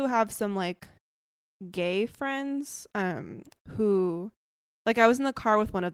have some like gay friends um who like i was in the car with one of